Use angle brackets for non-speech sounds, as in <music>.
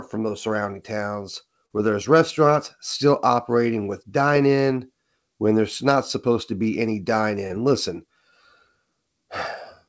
from those surrounding towns where there's restaurants still operating with dine in when there's not supposed to be any dine in. Listen, <sighs>